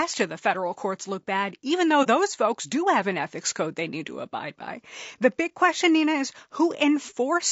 rest of the federal courts look bad, even though those folks do have an ethics code they need to abide by. The big question, Nina, is who enforces